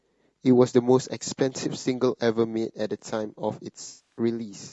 it was the most expensive single ever made at the time of its release